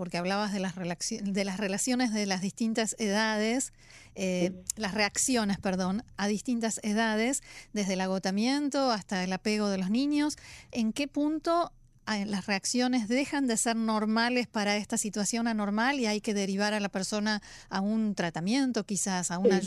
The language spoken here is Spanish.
porque hablabas de las, de las relaciones de las distintas edades, eh, las reacciones, perdón, a distintas edades, desde el agotamiento hasta el apego de los niños. ¿En qué punto ah, las reacciones dejan de ser normales para esta situación anormal y hay que derivar a la persona a un tratamiento quizás, a una